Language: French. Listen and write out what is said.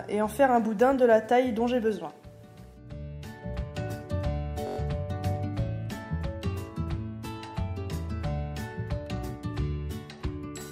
et en faire un boudin de la taille dont j'ai besoin.